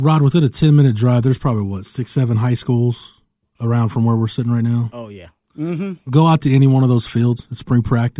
Rod, within a ten minute drive, there's probably what six, seven high schools around from where we're sitting right now. Oh yeah, Mm-hmm. Go out to any one of those fields in spring practice,